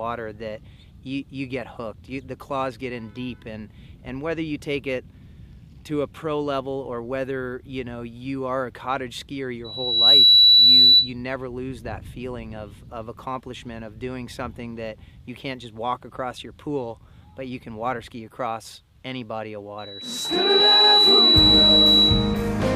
water that you, you get hooked. You, the claws get in deep and, and whether you take it to a pro level or whether you know you are a cottage skier your whole life you you never lose that feeling of of accomplishment of doing something that you can't just walk across your pool but you can water ski across any body of water